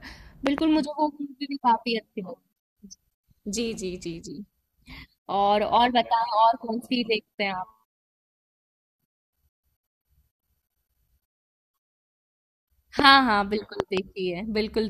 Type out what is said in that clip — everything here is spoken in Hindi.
बिल्कुल मुझे वो मूवी भी काफी अच्छी लगी जी जी जी जी और और बताएं और कौन सी देखते हैं आप हाँ हाँ बिल्कुल देखी है बिल्कुल